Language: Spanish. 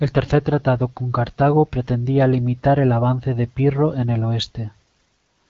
El tercer tratado con Cartago pretendía limitar el avance de Pirro en el oeste.